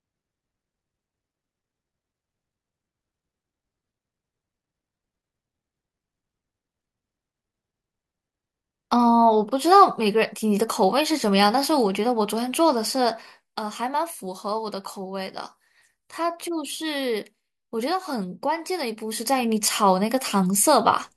哦，我不知道每个人你的口味是怎么样，但是我觉得我昨天做的是，呃，还蛮符合我的口味的。它就是我觉得很关键的一步是在于你炒那个糖色吧，